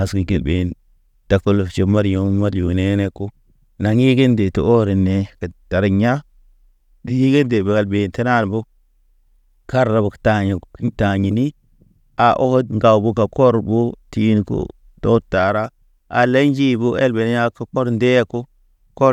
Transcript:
i kel behen. Dakolo jo mɔri ɔŋ modi yoŋ nene ko, naŋgi gi nde to. To ɔre ne tar ya̰, ɗi ge de ɓal ɓe te nan mbo, Kara ug taɲ u taɲini, a od ŋgaw ɓuga kɔr ɓo, tihin ko to tara. Alay nji ɓo el bene a kekɔr ndeya ko kɔr